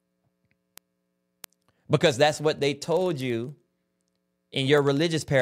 Because that's what they told you in your religious